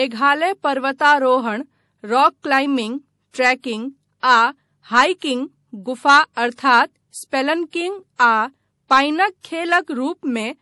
मेघालय पर्वतारोहण, rock climbing, trekking आ hiking, गुफा अर्थात स्पेलन्किन्ग आ पानिक खेलक रूपमे